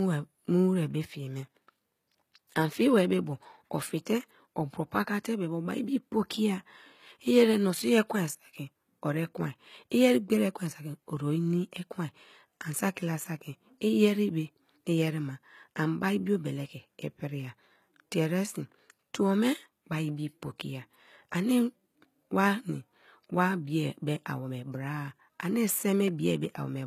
warar be fie me an fi mar be bo o fiete o bro paka te be be o parii bibipoki a iyeri meini i ekwen saki ore ekwen iyeri gberi ekweb be saki ori o ini ekwen an saki la saki iyeribe iyeriba an bari biobele ke i prriai tie eresi tuo me barrii bub pokin ani wani wa bii be awome bra a ani seme bii awome